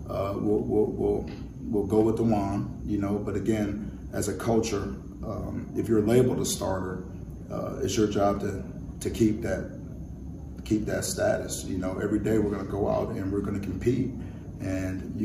uh, will will will will go with the one you know. But again, as a culture, um, if you're labeled a starter, uh, it's your job to to keep that keep that status. You know, every day we're going to go out and we're going to compete, and you